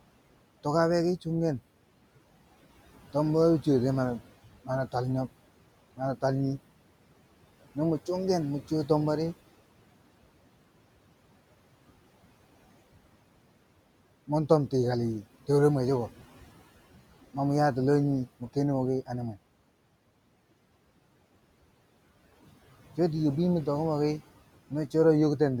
tukabe ki chungken tombo bi chuwo tiye nani twalnob, mani twal nii no mo chungken mo chuwo tombori mon tom tikali, tibemwe chio ma mwa yaa tii loh nii mo keni moki a nimwen cho dike bwii mi tok miki na choro yokten